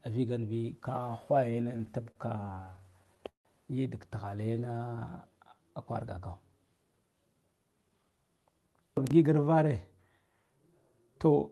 viganbi ka whayan anti bka ye dik taghal yena a kwargako, ngig arvere ro